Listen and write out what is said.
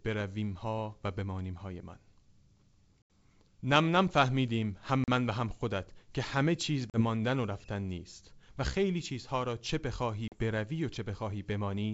برویم ها و بمانیم های من نم نم فهمیدیم هم من و هم خودت که همه چیز ماندن و رفتن نیست و خیلی چیزها را چه بخواهی بروی و چه بخواهی بمانی